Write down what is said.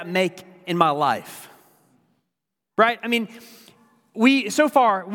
make in my life? Right? I mean, we so far,